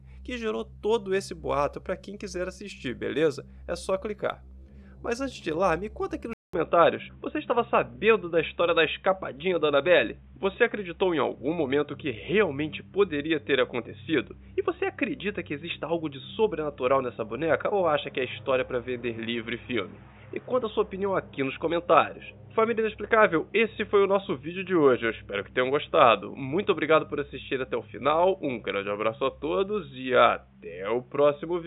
que gerou todo esse boato para quem quiser assistir, beleza? É só clicar. Mas antes de ir lá, me conta aqui nos comentários, você estava sabendo da história da escapadinha da Annabelle? Você acreditou em algum momento que realmente poderia ter acontecido? E você acredita que exista algo de sobrenatural nessa boneca ou acha que é história para vender livro e filme? e conta sua opinião aqui nos comentários. Família Inexplicável, esse foi o nosso vídeo de hoje, eu espero que tenham gostado. Muito obrigado por assistir até o final, um grande abraço a todos e até o próximo